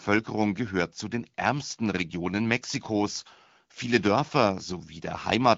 Bevölkerung gehört zu den ärmsten Regionen Mexikos. Viele Dörfer sowie der Heimatort